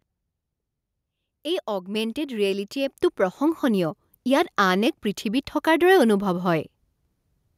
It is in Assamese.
এই অ'গমেন্টেড ৰিয়েলিটি এপটো প্ৰশংসনীয়। ইয়াত আন এক পৃথিৱীত থকাৰ দৰে অনুভৱ হয়।